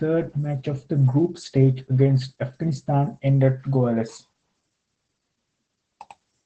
third match of the group stage against Afghanistan ended goalless.